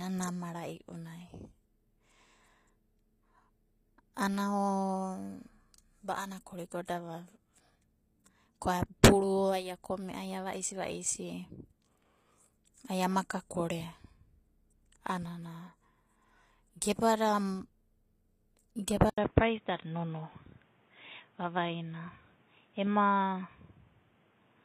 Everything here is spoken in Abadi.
marai ounana, ana ba'ana korikori da va, ko ai a puru, aia komea, ai a vaisi vaisi, ai a maka kore anana, gebada, gebada prais da nonoa, vavaina ema,